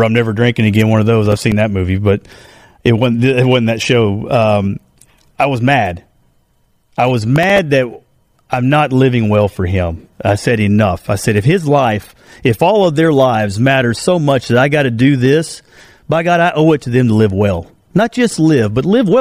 I'm never drinking again. One of those. I've seen that movie, but it wasn't. It wasn't that show. Um, I was mad. I was mad that I'm not living well for him. I said, enough. I said, if his life, if all of their lives matter so much that I got to do this, by God, I owe it to them to live well. Not just live, but live well,